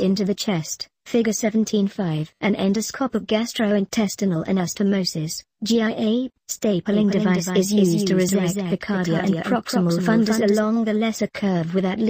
into the chest. Figure 17.5 An endoscopic gastrointestinal anastomosis, GIA, stapling device is used to resect the cardia and proximal fundus along the lesser curve with at